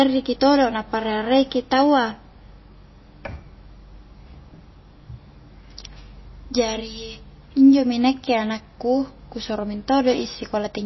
ajarri ki todo' na parearei ki taua jari injo mi nakke anakku ku suro mentodo i sikola